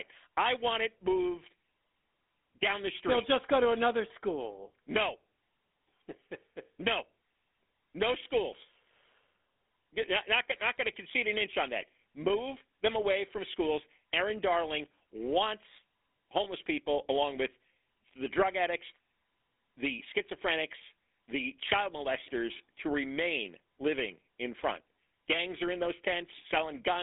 I want it moved down the street. They'll just go to another school. No. no. No schools. Not, not, not going to concede an inch on that. Move them away from schools. Erin Darling wants homeless people, along with the drug addicts, the schizophrenics, the child molesters to remain living in front. Gangs are in those tents selling guns,